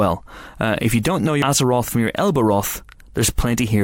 well. Uh, if you don't know your Azeroth from your Elberoth, there's plenty here